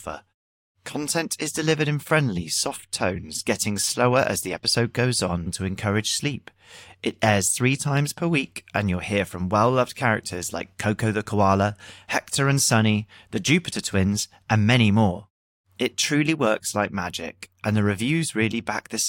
Offer. Content is delivered in friendly, soft tones, getting slower as the episode goes on to encourage sleep. It airs three times per week, and you'll hear from well loved characters like Koko the Koala, Hector and Sunny, the Jupiter Twins, and many more. It truly works like magic, and the reviews really back this